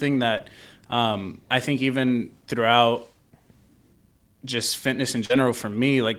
that um, I think even throughout just fitness in general for me, like